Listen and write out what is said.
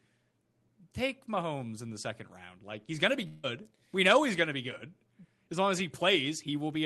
take Mahomes in the second round. Like he's going to be good. We know he's going to be good. As long as he plays, he will be